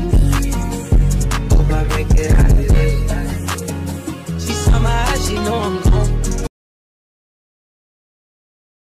Hope I make it out of this. She saw my eyes, she know I'm gone.